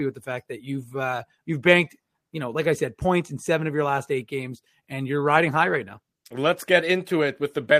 with the fact that you've uh, you've banked, you know, like I said, points in seven of your last eight games, and you're riding high right now. Let's get into it with the